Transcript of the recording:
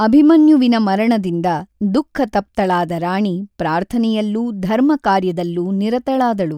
ಅಭಿಮನ್ಯುವಿನ ಮರಣದಿಂದ ದುಖಃತಪ್ತಳಾದ ರಾಣಿ ಪ್ರಾರ್ಥನೆಯಲ್ಲೂ ಧರ್ಮಕಾರ್ಯದಲ್ಲೂ ನಿರತಳಾದಳು.